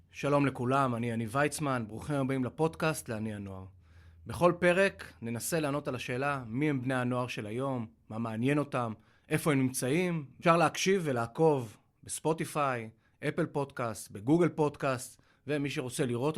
שלום לכולם, אני אני ויצמן, ברוכים הבאים לפודקאסט לעני הנוער. בכל פרק ננסה לענות על השאלה מי הם בני הנוער של היום, מה מעניין אותם, איפה הם נמצאים אפשר להקשיב ולעקוב בספוטיפיי, אפל פודקאסט, בגוגל פודקאסט, ומי שרוצה לראות